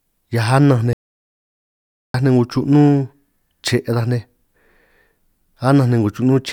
'hiaj ananj nej nej 'ngo chru'nún che' ataj nej anánj nej 'ngo chrunun